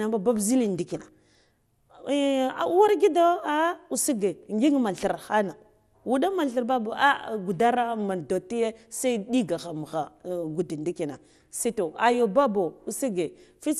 bab zhila nɗikina uwar gido ah usuge ngik man thire hana wuɗa man thire bobo ah gudera man dattiye se nigakha mugha gude ndiking se toh ayo babo usuge fitsa